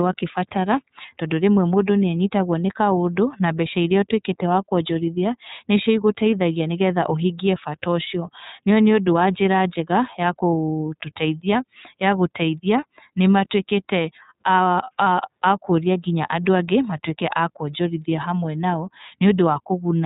agĩbatara. Tondũ rĩmwe mũndu nĩ anyitagwo nĩ kaũndũ na mbeca ĩria ũtuĩkekĩte wa kuonjorithia nĩcio ĩguteithagia nĩgetha ũhingie bata ũcio, nĩ ũndũ wa njĩra njega wa gũtũteĩthia nĩ matuĩkite a kuonia nginya andũ angi matuĩke a kuonjorithia hamwe nao nĩ ũndũ wa kũguna